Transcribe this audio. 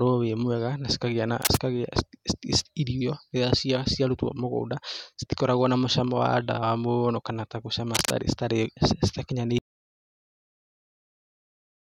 wĩ mwega, na cikagĩa na \irio iria ciarutwo mũgũnda citikoragwo na mũcamo wa dawa mũno kana ta gũcama ta citarĩ citakinyanĩirie